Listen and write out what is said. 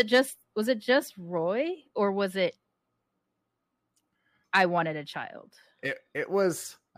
it just was it just Roy or was it I wanted a child? It it was. I